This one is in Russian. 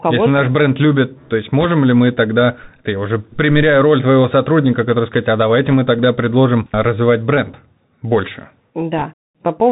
кого... Если наш бренд любит, то есть можем ли мы тогда, ты уже примеряю роль твоего сотрудника, который сказать, а давайте мы тогда предложим а, развивать бренд больше. Да. По поводу